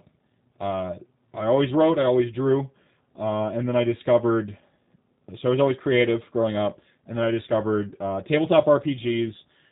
uh, I always wrote, I always drew, uh, and then I discovered. So I was always creative growing up, and then I discovered uh, tabletop RPGs